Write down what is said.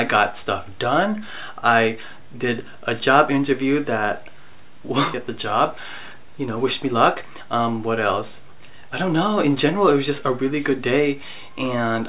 I got stuff done, I did a job interview that the job. You know, wish me luck. Um, what else? I don't know, in general, it was just a really good day, and